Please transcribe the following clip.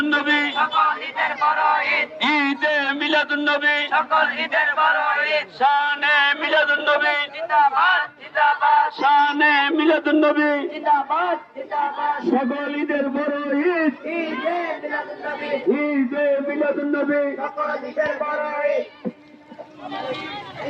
নবী ঈদে মিলাদুন নবী শানে মিলাদুন নবী শানে মিলাদুন নবী সকল ঈদের বড় ঈদ ঈদে মিলাদুন নবী ঈদে মিলাদুন নবী